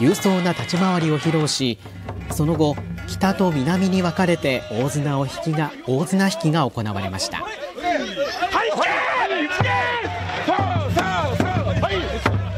勇壮な立ち回りを披露しその後北と南に分かれて大綱を引きが大綱引きが行われました。